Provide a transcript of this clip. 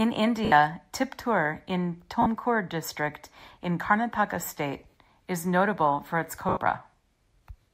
In India, Tiptur in Tumkur district in Karnataka state is notable for its copra.